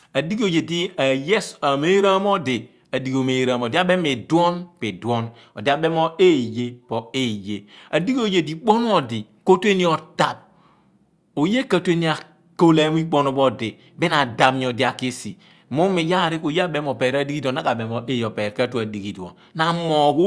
adighi oye di ayes, omeraam odi adighe omeeraam odi abem mo eeye po eeye. adighi oye di ikponu odi ko tue odaph oye ka tue ni akal etimu ikponu pho odi bin adaph nyodi aki esi mughumo iya ni ku oye abem mo opeer adighi eduon. Na ka bem mo opeer ka/tue adighi iyaar di erol idipho na amorgh